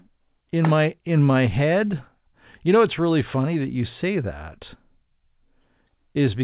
In my in my head, you know, it's really funny that you say that. Is